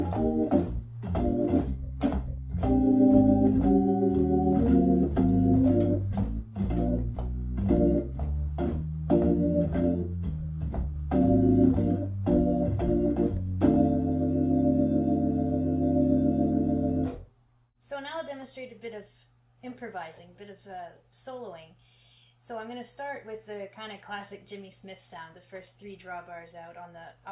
demonstrate a bit of improvising, a bit of uh, soloing. So I'm going to start with the kind of classic Jimmy Smith sound, the first three drawbars out on the